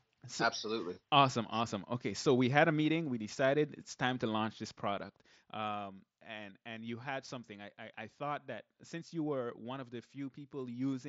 So, Absolutely. Awesome. Awesome. Okay. So we had a meeting. We decided it's time to launch this product. Um, and and you had something. I, I, I thought that since you were one of the few people using